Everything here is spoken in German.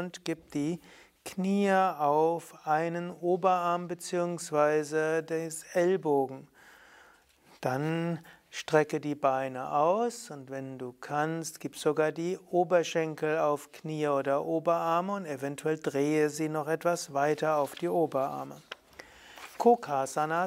und gib die Knie auf einen Oberarm bzw. des Ellbogen. Dann strecke die Beine aus und wenn du kannst, gib sogar die Oberschenkel auf Knie oder Oberarme und eventuell drehe sie noch etwas weiter auf die Oberarme. Kokasana